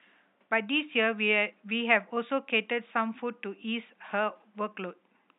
but this year we we have also catered some food to ease her workload